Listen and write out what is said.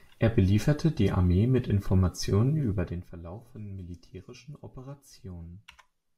Er beliefert die Armee mit Informationen über den Verlauf von militärischen Operationen.